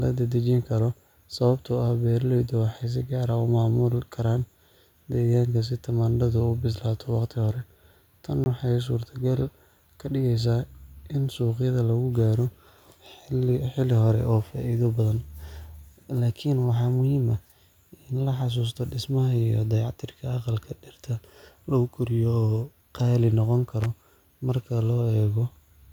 la dedejin karo, sababtoo ah beeraleydu waxay si gaar ah u maamuli karaan deegaanka si tamaandhada u bislaato waqti hore. Tan waxay suurtagal ka dhigeysaa in suuqyada lagu gaaro xilli hore oo faa’iido badan laga helo. Laakiin waxaa muhiim ah in la xuso in dhismaha iyo dayactirka aqalka dhirta lagu koriyo uu qaali noqon karo marka loo eego